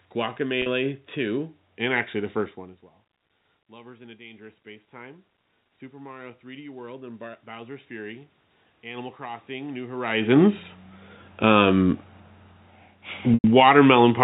Guacamelee Two, and actually the first one as well. Lovers in a Dangerous Space Time, Super Mario 3D World and Bar- Bowser's Fury, Animal Crossing: New Horizons, um, Watermelon